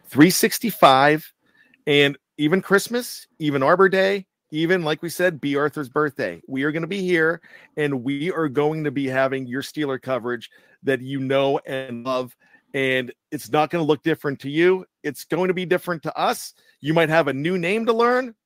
365, and even Christmas, even Arbor Day, even like we said, B. Arthur's birthday. We are going to be here and we are going to be having your Steeler coverage that you know and love. And it's not going to look different to you. It's going to be different to us. You might have a new name to learn,